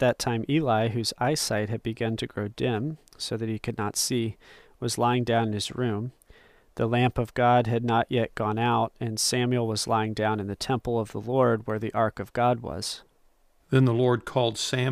that time, Eli, whose eyesight had begun to grow dim, so that he could not see, was lying down in his room. The lamp of God had not yet gone out, and Samuel was lying down in the temple of the Lord where the ark of God was. Then the Lord called